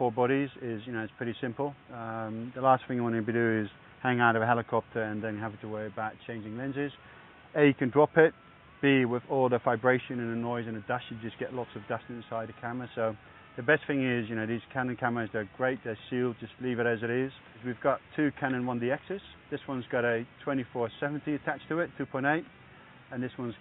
four bodies is, you know, it's pretty simple. Um, the last thing I want to do is hang out of a helicopter and then having to worry about changing lenses. A, you can drop it. B, with all the vibration and the noise and the dust, you just get lots of dust inside the camera. So the best thing is, you know, these Canon cameras, they're great, they're sealed, just leave it as it is. We've got two Canon 1DXs. This one's got a 2470 attached to it, 2.8, and this one's